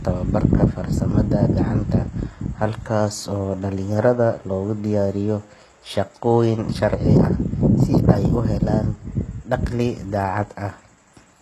toobarka farsamada gacanta halkaas oo dalinyarada logudiyaariyo shaqooyin sharci ah si ey uhelaan daqli daacad ah.